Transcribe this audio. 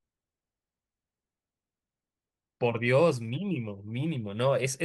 Por Dios, mínimo, mínimo. No, es, es